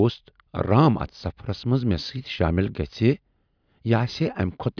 دوست رام اتھ سفرس منٛز مےٚ سۭتہِ شٲمل گژھِہے ۔ یہِ آسِہے امہِ كھوتہٕ